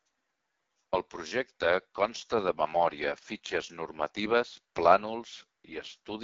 El projecte consta de memòria, fitxes normatives, plànols i estudi